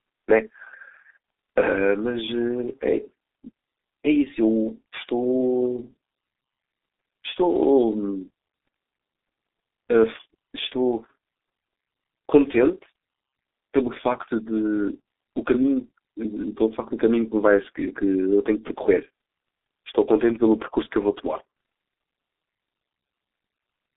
né? Ah, mas ah, é, é isso, eu estou. Estou. hum, ah, f- estou contente pelo facto de. O caminho. Pelo facto do caminho que, me vai, que que eu tenho que percorrer. Estou contente pelo percurso que eu vou tomar.